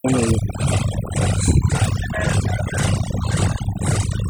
Ore eramatare osingir toreyiata naa enkoitoi sidai neitoishoi isingir.